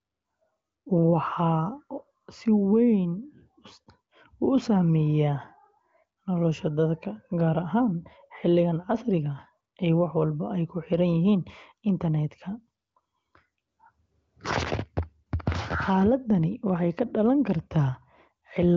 waxaa si weyn u saameeyma nolosha dadka, gaar ahaan xilligan casriga ah ee wax walba ay ku xiranyihiin internet-ka. Xaaladda waxay ka dhalan kartaa